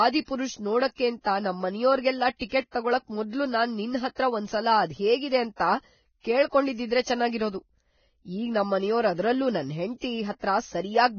"ಆದಿಪುರುಷ್" ನೋಡಕ್ಕೇಂತ ನಮ್ಮನೆಯೋರ್ಗೆಲ್ಲ ಟಿಕೆಟ್ ತಗೊಳಕ್‌ ಮೊದ್ಲು ನಾನ್‌ ನಿನ್ಹತ್ರ ಒಂದ್ಸಲ ಅದ್ಹೇಗಿದೆ ಅಂತ ಕೇಳ್ಕೊಂಡಿದ್ದಿದ್ರೆ ಚೆನಾಗಿರೋದು. ಈಗ್‌ ನಮ್ಮನೆಯೋರು ಅದ್ರಲ್ಲೂ ನನ್ ಹೆಂಡ್ತಿ ಹತ್ರ ಸರ್ಯಾಗ್‌